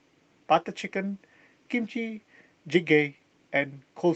Butter Chicken Kimchi Jjigae and